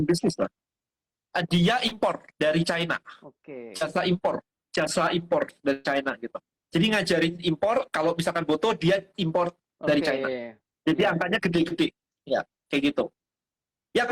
business lah Eh, dia impor dari China. Okay. Jasa impor, jasa impor dari China gitu. Jadi ngajarin impor kalau misalkan boto dia impor dari okay. China. Jadi iya. angkanya gede-gede. Ya, kayak gitu. Ya